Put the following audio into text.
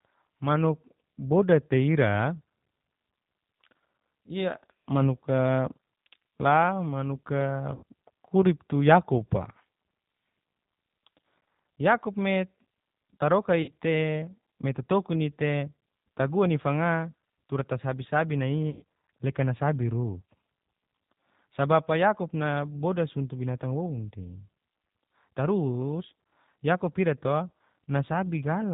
Manuk boda tei ira ia manuk la manuk urip tu yakupa yakup me tarokai te tatokuni te taguani fanga tura ta sabi sabi nai iy lekan nasabi woun sabab yakuk naboda sontu binatang woun tei tarus yakup ira to nasabi galak